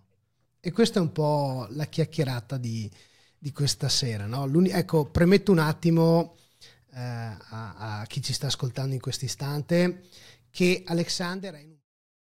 E questa è un po' la chiacchierata di, di questa sera. No? Ecco, premetto un attimo eh, a, a chi ci sta ascoltando in questo istante che Alexander è in un posto